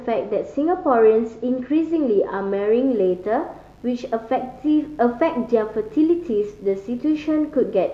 fact that Singaporeans increasingly are marrying later which affect their fertilities the situation could get